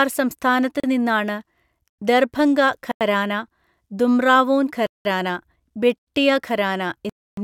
സംസ്ഥാനത്ത് നിന്നാണ് ദർഭംഗ ഘരാന, ദുംറാവോൻ ഘരാന, ബെട്ടിയ ഘരാന